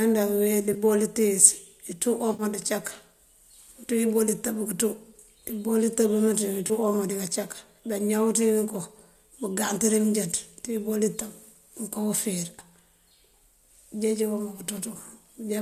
ande weli ibol itíis iţú omo dí cak kënţú ibol itëb kunţú. Ibol itëb imënţuyun, kënţú omo dí kácak bañaw ţël iko, bungant dí mëënjënţ dí ibol itëb mënko ufíir. Këënjeej omo kunţú ţël búujá